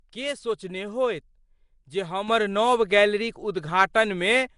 के सोचने होयत जे हमर नव गैलरीक उद्घाटनमे